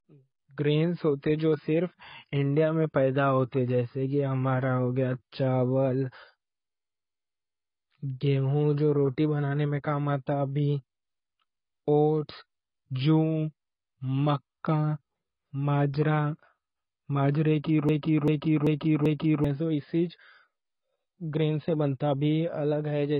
گرینز ہوتے جو صرف انڈیا میں پیدا ہوتے۔ جیسے کہ ہمارا ہو گیا چاول، گیہوں، جو روٹی بنانے میں کام آتا۔ اوٹس، جَو، مکّا، باجرا؛ باجرے کی اسی گرینز سے بنتا، اور الگ بھی ہے۔